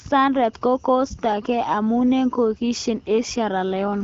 600 kokostagen amun en kongishegn en Sierra Leone